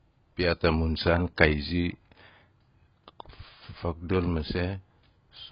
piyaat a mun saan ka izi faakdul masei